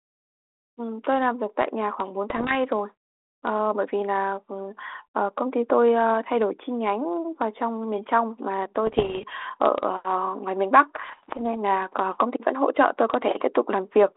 Ừ, tôi làm việc tại nhà khoảng 4 tháng nay rồi. Ờ, bởi vì là ừ, ờ, công ty tôi ờ, thay đổi chi nhánh vào trong miền trong mà tôi thì ở ờ, ngoài miền Bắc. Cho nên là ờ, công ty vẫn hỗ trợ tôi có thể tiếp tục làm việc.